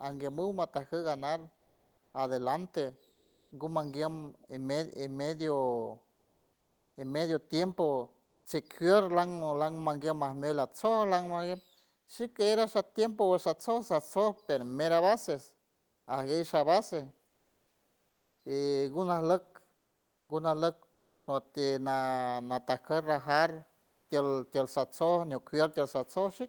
angue mu matajur ganar adelante guman guield en medio en medio en medio tiempo chikier lanmo lan manguier mamel latso langaye shikera sa tiempo guashey satso primera base aguey sha base y guna lok guna lok porque natacar najar tiold tiold satso niukiar tiold satco shic.